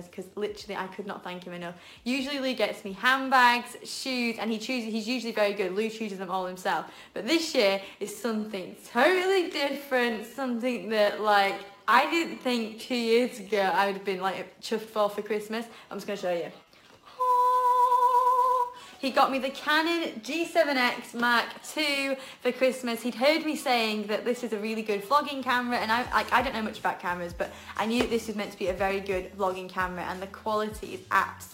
because literally I could not thank him enough usually Lou gets me handbags shoes and he chooses he's usually very good Lou chooses them all himself but this year is something totally different something that like I didn't think two years ago I would have been like chuffed for for Christmas I'm just gonna show you he got me the Canon G7X Mark II for Christmas. He'd heard me saying that this is a really good vlogging camera and I, like, I don't know much about cameras, but I knew this was meant to be a very good vlogging camera and the quality is